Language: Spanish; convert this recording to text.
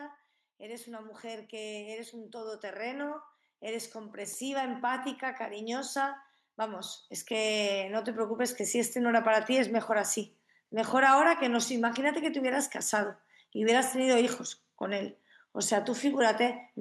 eres una mujer que eres un todoterreno, eres compresiva, empática, cariñosa. Vamos, es que no te preocupes que si este no era para ti, es mejor así. Mejor ahora que no sé, imagínate que te hubieras casado y hubieras tenido hijos con él. O sea, tú figúrate,